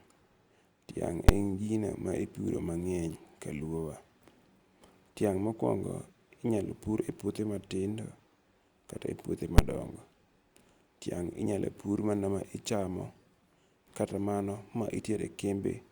Tiang' en gino ma ipuro mang'eny ka luo wa. Tiang' mokwongo inyal pur e puothe ma tindo kata e puothe ma dongo. tiang' inyalo pur mana ma ichamo kata mano ma itere kembe